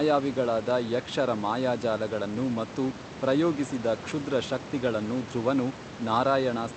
ಮಾಯಾವಿಗಳಾದ ಯಕ್ಷರ ಮಾಯಾಜಾಲಗಳನ್ನು ಮತ್ತು ಪ್ರಯೋಗಿಸಿದ ಕ್ಷುದ್ರ ಶಕ್ತಿಗಳನ್ನು ಧ್ರುವನು ನಾರಾಯಣಾಸ್ತ್ರದಿಂದ